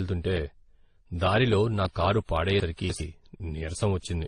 వెళ్తుంటే దారిలో నా కారు పాడయ్యేసరికి నీరసం వచ్చింది.